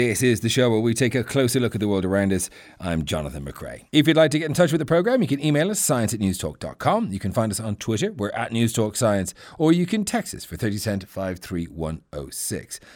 This is the show where we take a closer look at the world around us. I'm Jonathan McCrea. If you'd like to get in touch with the program, you can email us science at newstalk.com. You can find us on Twitter, we're at newstalkscience, or you can text us for 30 cent 53106.